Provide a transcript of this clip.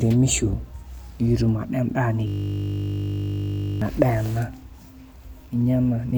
kiremisho nikitum ade endaa daa ena ninye ena